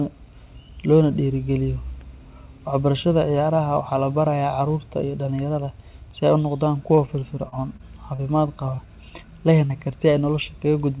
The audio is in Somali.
loona dhiirrigeliyo. Waxbarashada ciyaaraha waxaa la barayaa carruurta iyo dhallinyarada si ay u noqdaan kuwo firfircoon, caafimaad qaba, lehna karti ay nolosha kaga gudbaan